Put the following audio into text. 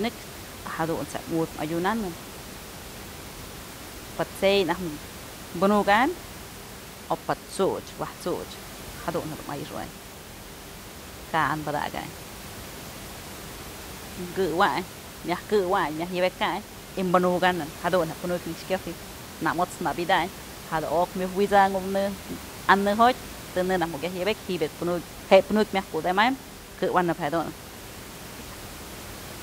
myënëkxë a jadunt's je'e mubyë madyunanë pë t'sey najk plukambyë o pë t'such waj t'such jadun jedun ma'ixëwayn ka'an padakayn këwayn myaj këwaynmyaj yëbëkayn y plukanën jadun je'e jadun je'e pluk nyëkx kyojën namot's nëbi'idayn jada'ok myoj wi'isankombë në an'në jotyë të në najk muk yëbëkyë ji'ib je'e plukyë je'e plunëkyë myaj kudëmambyë jedunën.